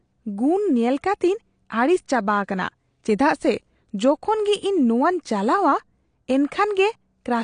ᱜᱩᱱ ᱧᱮᱞ ᱠᱟᱹᱛᱤᱧ ᱟᱹᱲᱤᱥ ᱪᱟᱵᱟ ᱟᱠᱟᱱᱟ ᱪᱮᱫᱟᱜ ᱥᱮ ᱡᱚᱠᱷᱚᱱ ᱜᱮ ᱤᱧ ᱱᱚᱶᱟᱧ ᱪᱟᱞᱟᱣᱟ ᱮᱱᱠᱷᱟᱱ ᱜᱮ